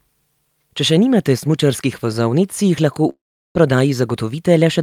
Če še nimate smučarskih vozovnic, si jih lahko predprodaji zagotovite le še